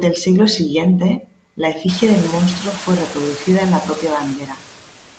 el siglo siguiente, la efigie del monstruo fue reproducida en la propia bandera.